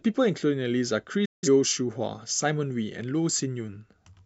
people included in the list are Chris Yeo Siew Hua Simon Wee and Loh Sin Yun